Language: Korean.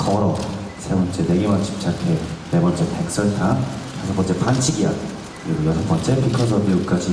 걸어, 세 번째 내게만 집착해, 네 번째 백설탕, 다섯 번째 반칙이야, 그리고 여섯 번째 피커서 비까지